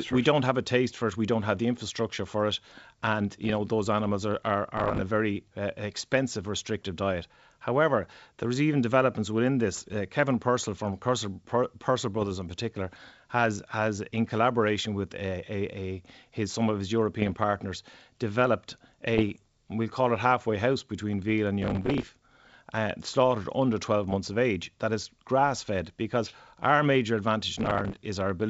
for it. we don't have a taste for it. We don't have the infrastructure for it, and you know those animals are are, are on a very uh, expensive restrictive diet. However, there is even developments within this. Uh, Kevin Purcell from Purcell, Purcell, Brothers, in particular, has has in collaboration with a, uh, a, a, his some of his European partners developed a we'll call it halfway house between veal and young beef uh, slaughtered under 12 months of age that is grass fed because our major advantage in Ireland is our ability